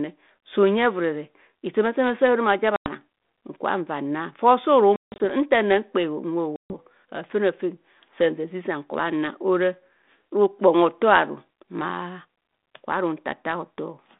re sa unyi evurere hithometho me sa orom nkubha sang nkubonva nq, or arukdon hotoi ruto bhoven fa oso unvoi nang ora nta nra nkpohehob nwa howeb. Afafen afea nsan nzizia nkubha na ora rukpon hoto aru akubho runta ta hotod